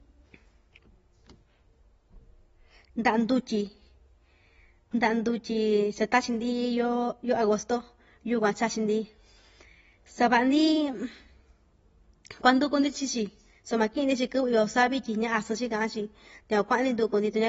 ndaꞌa ndutyi ndaꞌa ndutyi cha tachi‑ndi yoo yoo agosto yukuan chachi‑ndi savaꞌa‑ndi kuanduku‑ndi chiichi soo makiꞌin‑ndi chii‑chi kɨvɨ iyo savi tyi ña asɨɨn chi kaꞌan‑chi ta yukuan kuaꞌa‑ndi nduku‑ndi tu